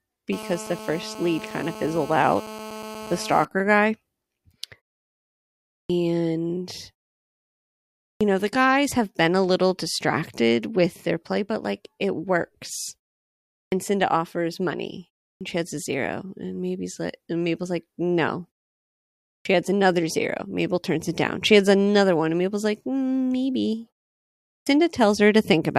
because the first lead kind of fizzled out the stalker guy. And you know, the guys have been a little distracted with their play, but like it works. And Cinda offers money and she has a zero. And Mabel's like, and Mabel's like, no. She adds another zero. Mabel turns it down. She adds another one. And Mabel's like, mm, maybe. Cinda tells her to think